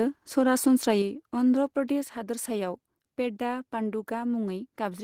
सरासनस्रायै अन्ध्र प्रदेश हादोरसायाव पेड्डा पान्डुगा मुङै गाबज्रि